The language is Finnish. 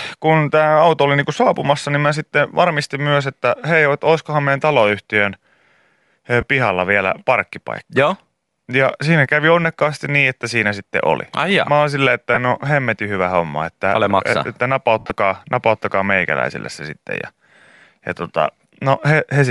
kun tämä auto oli niinku saapumassa, niin mä sitten varmistin myös, että hei, olisikohan meidän taloyhtiön pihalla vielä parkkipaikka. Joo. Ja siinä kävi onnekkaasti niin, että siinä sitten oli. Ai Mä oon silleen, että no hemmeti hyvä homma, että, Alle maksaa. että napauttakaa, napauttakaa meikäläisille se sitten. Ja, ja tota, No he, he